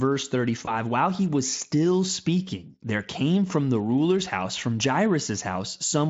verse 35, while he was still speaking, there came from the ruler's house, from Jairus' house, someone